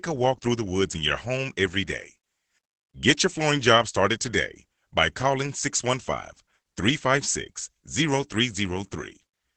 a walk through the woods in your home every day. Get your flooring job started today by calling 615 356 0303.